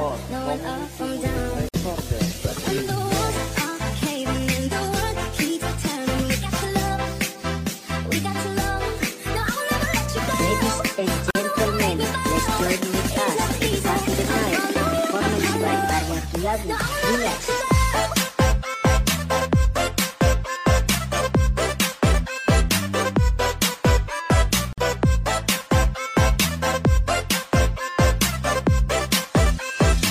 from down love No, i let you go Ladies and gentlemen Let's join with us night